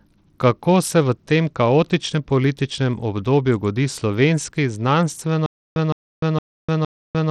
Kako se v tem kaotičnem političnem obdobju godi slovenski znanstvenoraziskovalni